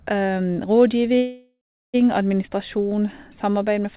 Rådgiving, administrasjon, samarbeid med